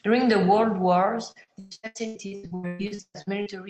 During the world wars, these facilities were used as military